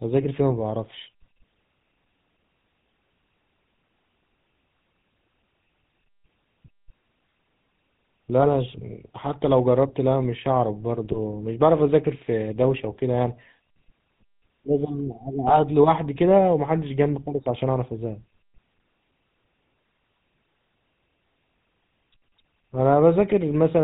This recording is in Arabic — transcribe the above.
أذاكر فيه ما بعرفش لا أنا ش- حتى لو جربت لا مش هعرف برضه مش بعرف أذاكر في دوشة وكده يعني لازم أبقى قاعد لوحدي كده ومحدش جنبي خالص عشان اعرف اذاكر انا بذاكر مثلا